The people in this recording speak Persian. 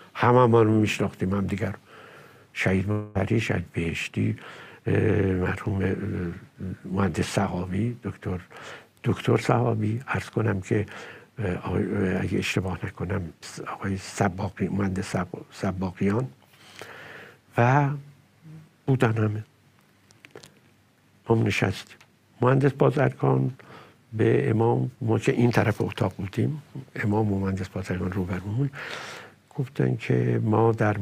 همه ما رو میشناختیم هم دیگر رو شهید متحری شهید بهشتی مرحوم مهندس صحابی دکتر دکتر صحابی ارز کنم که اگه اشتباه نکنم آقای سباقی مهندس سباقیان و بودن همه هم نشستیم مهندس بازرگان به امام ما که این طرف اتاق بودیم امام و مهندس بازرگان روبرمون گفتن که ما در